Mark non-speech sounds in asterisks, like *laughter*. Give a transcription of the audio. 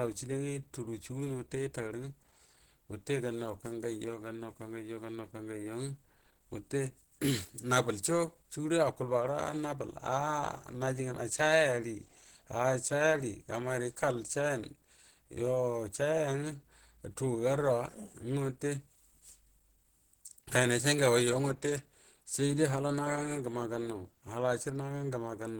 chile nga yutu nga ita gərə nga wute gannan kangaigo gannan kangoijo nga wute *noise* nabel sho shu gura akulba ra nabol a shaya yari ga maidə ikal chan yo shaya yargi tu gəgarunanya kainan shai ngagai yo nga wute shaide hala naga nga gəma gannau hala asarə naga nga gəma